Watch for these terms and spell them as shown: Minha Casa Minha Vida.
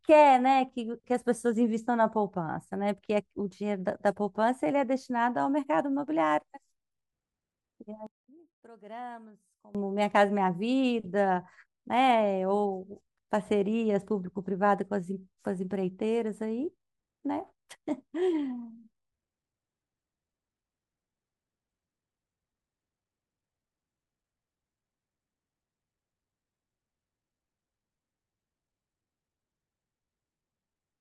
quer, né, que, que as pessoas invistam na poupança, né? Porque é- o dinheiro da, da poupança ele é destinado ao mercado imobiliário, né? E Programas como Minha Casa Minha Vida, né? Ou parcerias público-privada com as, em- com as empreiteiras aí, né?